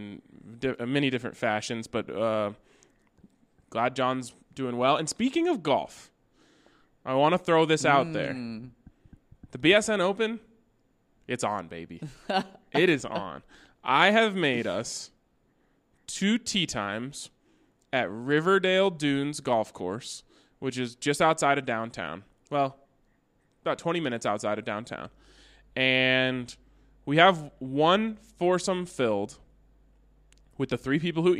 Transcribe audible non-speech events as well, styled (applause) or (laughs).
in di- uh, many different fashions. But uh, glad John's doing well. And speaking of golf, I want to throw this out mm. there: the BSN Open, it's on, baby. (laughs) it is on. I have made us two tee times at Riverdale Dunes Golf Course, which is just outside of downtown. Well, about 20 minutes outside of downtown. And we have one foursome filled with the three people who